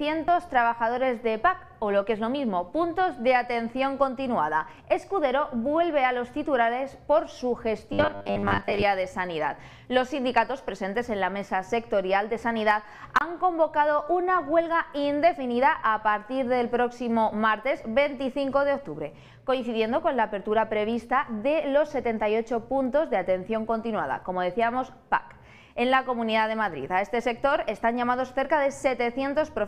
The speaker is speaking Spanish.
trabajadores de PAC o lo que es lo mismo, puntos de atención continuada. Escudero vuelve a los titulares por su gestión en materia de sanidad. Los sindicatos presentes en la mesa sectorial de sanidad han convocado una huelga indefinida a partir del próximo martes 25 de octubre, coincidiendo con la apertura prevista de los 78 puntos de atención continuada, como decíamos, PAC en la Comunidad de Madrid. A este sector están llamados cerca de 700